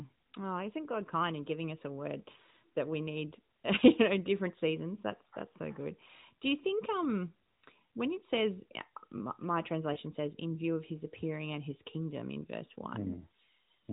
Oh, isn't God kind in giving us a word that we need? You know, different seasons. That's that's so good. Do you think um when it says my, translation says, in view of his appearing and his kingdom in verse one. Mm.